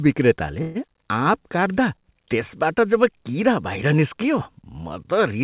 विक्रेताले आँप काट्दा त्यसबाट जब कीरा बाहिर निस्कियो, म त